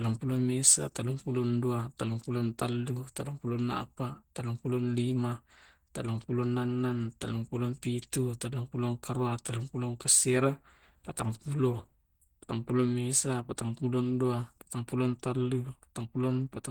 tallumpulo seddi, tallumpulo dua, tallumpulo tallu, tallimpulo appa, tallumpulo lima, tallumpulo annang, tallumpulo pitu, tallumpulo karua, tallumpulo asera, patampulo, patampulo mesa, patampulo dua, patampula tallu, patampulo